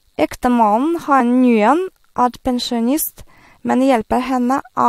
Ektemannen Hai Nguyen er pensjonist, men hjelper henne